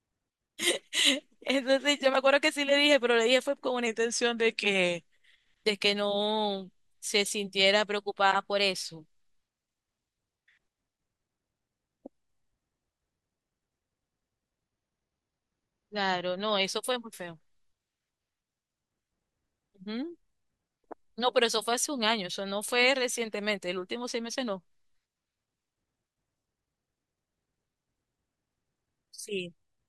Entonces, yo me acuerdo que sí le dije, pero le dije fue con una intención de que, de que no se sintiera preocupada por eso. Claro, no, eso fue muy feo. Ujú. No, pero eso fue hace un año, eso no fue recientemente. El último seis meses no. Sí.